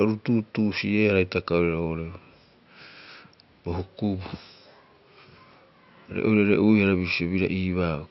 oru tuutuusi'eehara hitaka oirau oo'ore bo hukubuu. Are oirare'uihara bisio biraa iibaa